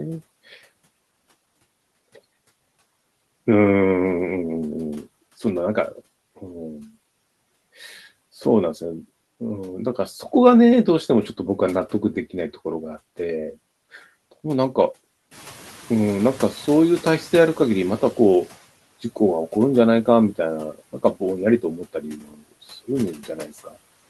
うーん。そんな、なんか、うん、そうなんですよ。うん、だからそこがね、どうしてもちょっと僕は納得できないところがあって、もうなんか、うん、なんかそういう体質である限り、またこう、事故が起こるんじゃないか、みたいな、なんかぼんやりと思ったりもするんじゃないですか。